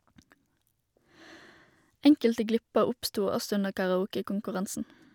Enkelte glipper oppstod også under karaoke-konkurransen.